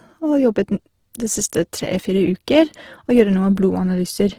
Og jobbet n de siste tre fire uker å gjøre noen blodanalyser.